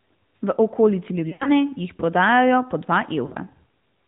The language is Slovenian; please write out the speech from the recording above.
V okolici Ljubljane jih prodajajo po dva evra.